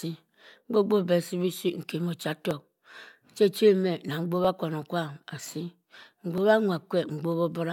mgbo gbob beh asi bishit nkema ochatok. nche cher meh nna mgbobha kwanong kwam asii. mgbobha nwa kwe. mgbobhi obarah